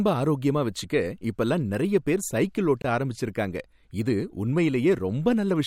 ஆரோக்கியமா வச்சிக்க இப்பலாம் நறைய பேர் சைக்கிள் ஓட்ட ஆரம்பிச்சிருக்காங்க, இது உண்மையிலேயே ரொம்ப நல்ல